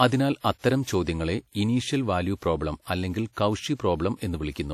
അതിനാൽ അത്തരം ചോദ്യങ്ങളെ ഇനീഷ്യൽ വാല്യൂ പ്രോബ്ലം അല്ലെങ്കിൽ കൗഷി പ്രോബ്ലം എന്ന് വിളിക്കുന്നു.